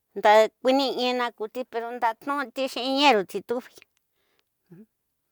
kuini ina kuti pero ndakuti xi'in ñeru ti tu